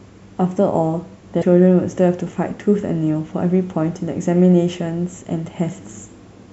after all their children would still have to fight tooth and nail for every point in examinations and tests